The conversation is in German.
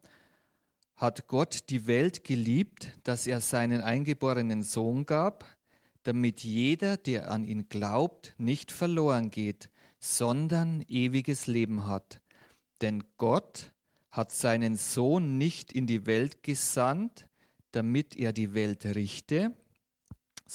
hat Gott die Welt geliebt, dass er seinen eingeborenen Sohn gab, damit jeder, der an ihn glaubt, nicht verloren geht, sondern ewiges Leben hat. Denn Gott hat seinen Sohn nicht in die Welt gesandt, damit er die Welt richte,